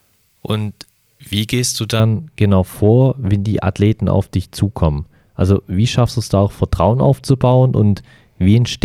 Und wie gehst du dann genau vor, wenn die Athleten auf dich zukommen? Also wie schaffst du es da auch Vertrauen aufzubauen und wie entsteht